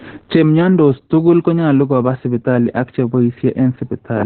Chemyontos tukul konyolu kopa sipitali ak chepoisye en Sipitali